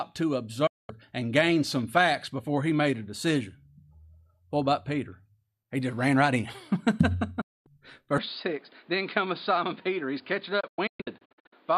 to observe and gain some facts before he made a decision. What about Peter? He just ran right in. Verse 6 Then cometh Simon Peter. He's catching up, winded,